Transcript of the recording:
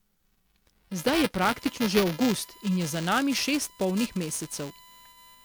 Zdaj je praktično že avgust in je za nami šest polnih mesecev.